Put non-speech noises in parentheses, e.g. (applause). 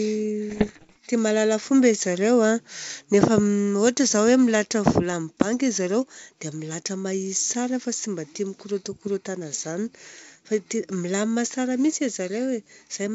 (hesitation) tia malala fomba arizareo a. Rehefa ohatra hoe milahatra vola amin'ny banky arizareo a, dia milahatra mahitsy tsara fa tsy mba tia mikorontakorontana izany fa tia (hesitation) milamina tsara mintsy arizareo e, izay